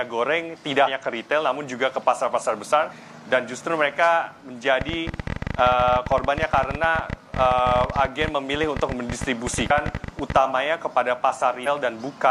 goreng tidak hanya ke retail namun juga ke pasar-pasar besar dan justru mereka menjadi uh, korbannya karena uh, agen memilih untuk mendistribusikan utamanya kepada pasar retail dan bukan